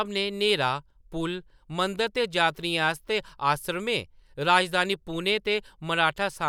ने नैह्‌रां, पुल, मंदर ते यात्रियें आस्तै आसरमे, राजधानी पुणे ते मराठा